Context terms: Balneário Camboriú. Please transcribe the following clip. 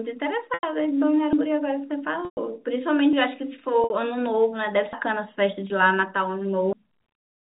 muito interessada em Balneário Camboriú agora que você falou. Principalmente, eu acho que se for ano novo, né? Deve ser bacana as festas de lá, Natal, ano novo.